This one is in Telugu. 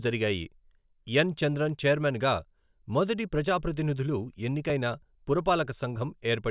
జరిగాయి, ఎన్ చంద్రన్ ఛైర్మన్గా మొదటి ప్రజాప్రతినిధులు ఎన్నికైన పురపాలక సంఘం ఏర్పడింది.